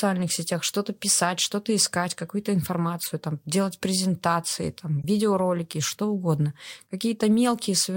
социальных сетях, что-то писать, что-то искать, какую-то информацию, там, делать презентации, там, видеоролики, что угодно. Какие-то мелкие,